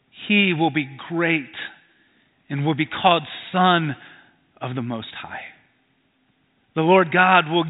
He will be great and will be called Son of the Most High. The Lord God will